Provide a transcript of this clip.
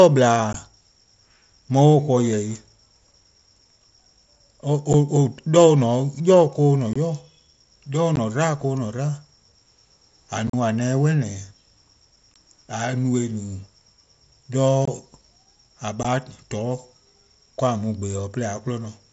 'tlu bo, :a no-a neh 'weh 'suh :dhih 'o. :mor :a no-eh' :nooo: 'de :a :baa' 'toror' bo 'de :a mu 'kpa-dih, 'de :a 'ye 'kmo :ne.